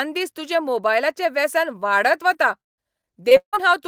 तुजें मोबायलाचें वेसन वाडत वता, देखून हांव